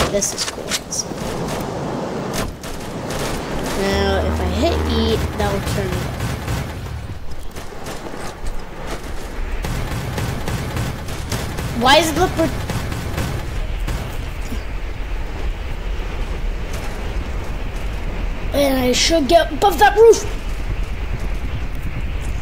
This is cool. Now, if I hit E, that will turn it off. Why is it look And I should get above that roof!